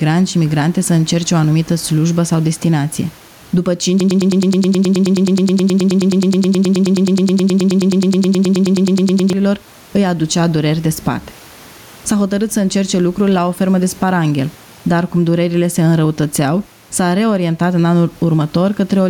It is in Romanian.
migranți și migrante să încerce o anumită slujbă sau destinație. După cinci rândurilor îi aducea dureri de spate. S-a hotărât să încerce lucrul la o fermă de sparanghel, dar cum durerile se înrăutățeau, s-a reorientat în anul următor către o